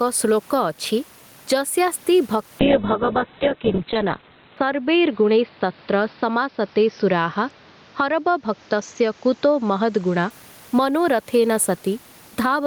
ଶ୍ଳୋକ ଅଛି "ଯସ୍ୟାସ୍ତି ଭକ୍ତିର୍ଭଗବତ୍ୟକିଞ୍ଚନା ସର୍ବୈର୍ଗୁଣୈସ୍ତତ୍ର ସମାସତେ ସୁରାଃ ହରବଭକ୍ତସ୍ୟ କୁତୋ ମହଦ୍ଗୁଣା ମନୋରଥେନସତି ଧାବତୋ